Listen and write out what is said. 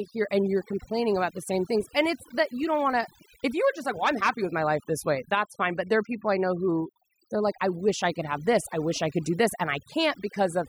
hear and you're complaining about the same things, and it's that you don't want to. If you were just like, "Well, I'm happy with my life this way," that's fine. But there are people I know who they're like, I wish I could have this. I wish I could do this. And I can't because of